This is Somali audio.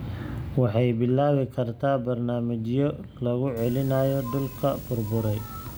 Waxay bilaabi kartaa barnaamijyo lagu soo celinayo dhulka burburay.